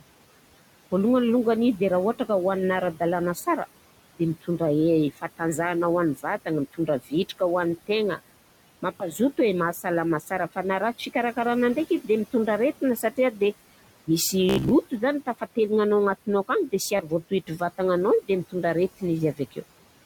vôlohany longany izy de raha ôhatra ka hoanina ara-dàlana sara de mitondra he- fantanjahagna ho an'ny vatagna, mitondra vitrika tegna, mampazoto e, mahasalama sara; fa na rasy fikarakarana ndraiky izy de mitondra aretigna satria de misy loto tafatelignanao agnatinao akagny de sy ary voatoetry vatagnanao de mitondra aretigny izy avekeo.